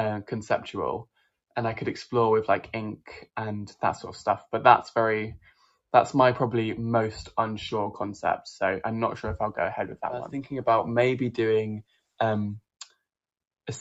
uh, conceptual and I could explore with like ink and that sort of stuff, but that's very that's my probably most unsure concept, so I'm not sure if I'll go ahead with that I was one. Thinking about maybe doing um, a